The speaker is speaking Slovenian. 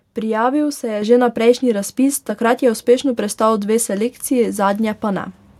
Prijavil se je že na prejšnji razpis, takrat je uspešno prestal dve selekciji, zadnje pa ne.